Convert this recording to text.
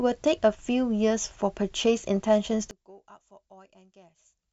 will take a few years for purchase intentions to go up for oil and gas